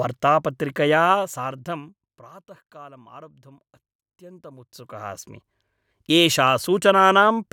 वर्तापत्रिकया सार्धं प्रातःकालम् आरब्धुम् अत्यन्तम् उत्सुकः अस्मि। एषा सूचनानां,